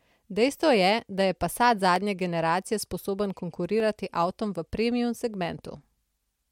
Dejstvo je, da je passat zadnje generacije sposoben konkurirati avtom v premium segmentu.